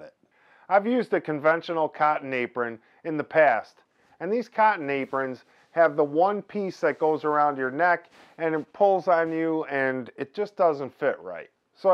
it. I've used a conventional cotton apron in the past and these cotton aprons have the one piece that goes around your neck and it pulls on you and it just doesn't fit right. So I